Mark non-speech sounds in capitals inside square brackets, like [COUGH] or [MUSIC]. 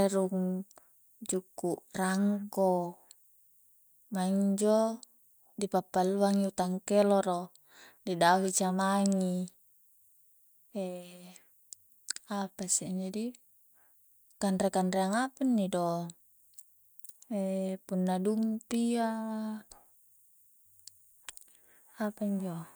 rung juku' ranngko maing injo di pa'palluang i utang keloro di dahui camangi [HESITATION] apa isse injo dih kanre-kanreang apa inni do [HESITATION] punna dumpi iya apanjo